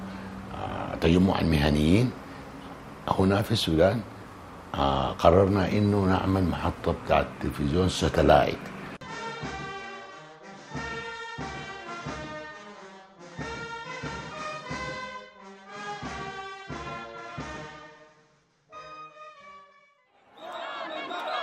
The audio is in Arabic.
تجمع المهنيين هنا في السودان آه، قررنا انه نعمل محطه بتاعت تلفزيون ساتلايت